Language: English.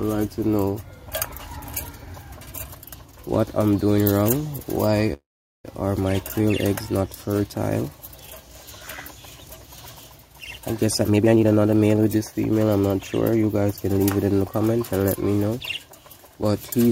would like to know what I'm doing wrong. Why are my quail eggs not fertile? I guess that maybe I need another male with this female. I'm not sure. You guys can leave it in the comments and let me know. But he's